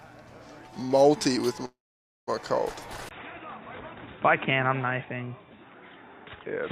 Multi with my cult. If I can, I'm knifing. Yeah, it's probably a good idea.